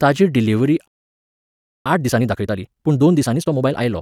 ताची डिलीव्हरी आठ दिसांनी दाखयताली, पूण दोन दिसांनीच तो मोबायल आयलो.